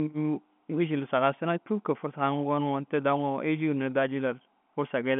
mîšilu sagasina cûu kege forso haŋim goniŋoo te daŋoo êjuu ru nteda jillannu